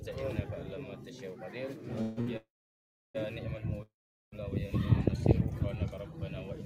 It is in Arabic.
أنت الشيء القدير يا نعم المولى ويا نعم النصير غفرانك ربنا وإليك